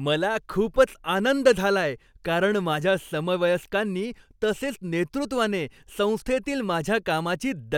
मला खूपच आनंद झाला आहे, कारण माझ्या समवयस्कांनी तसेच नेतृत्वाने संस्थेतील माझ्या कामाची